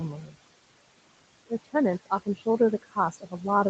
landlords. Their tenants often shoulder the cost of a lot